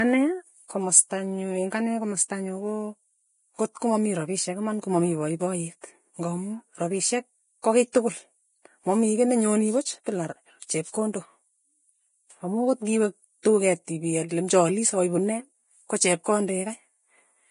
ane, komasta nyu eng' ane komastanyu ko kot ko mamii rapsihek iman ko mamii poipoyeet, ng'amu rapishek ko kiy tukul, ma mii kiy nenyoni puch pila rap chepkondok, amu akot ng'iwe tuket ipial ile mchaalis, aka ipu ne, ko chepkonde kei,